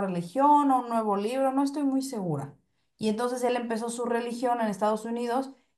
religión o un nuevo libro, no estoy muy segura. Y entonces él empezó su religión en Estados Unidos